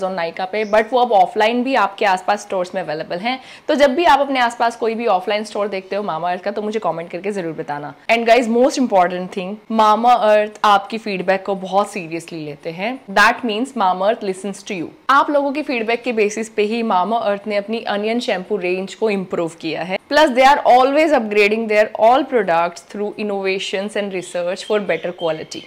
नाइका पे बट वो अब ऑफलाइन भी आपके आसपास स्टोर्स में अवेलेबल हैं तो जब भी आप अपने आसपास कोई भी ऑफलाइन स्टोर देखते हो मामा अर्थ का तो मुझे कॉमेंट करके ज़रूर बताना and guys most important thing Mamaearth आपकी फीडबैक को बहुत सीरियसली लेते हैं that means Mamaearth listens to you आप लोगों की फीडबैक के बेसिस पे ही मामा अर्थ ने अपनी अनियन शैम्पू रेंज को इम्प्रूव किया है Plus, they are always upgrading their all products through innovations and research for better quality.